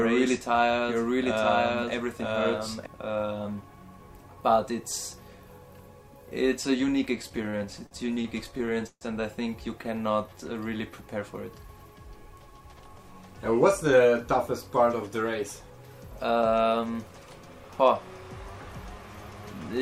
race you're really tired um, everything hurts um, but it's it's a unique experience. It's a unique experience, and I think you cannot uh, really prepare for it. And what's the toughest part of the race? Um, oh,